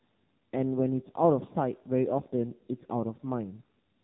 and when it's out of sight very often it's out of mind